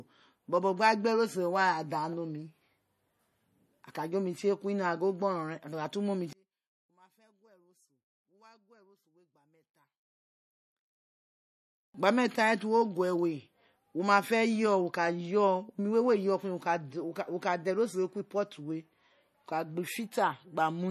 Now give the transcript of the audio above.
bobo biri a gbe eroso we wa were a da ni aka gin omi tie twino ai gin a gborou ren ene ka da tu mu omi tie wo ma de gwe eroso wo wa gwe eroso we ugba weta ugba meeta me ti wo gwe we wo ma je yo wo ka yo omi we we yo kwino wo ta da eroso me kuri pori we wi ka gba iyeri gba mu